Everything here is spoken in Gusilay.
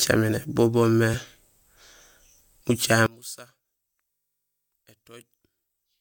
nicaméné bo bomé bucaŋéén busa, étooj,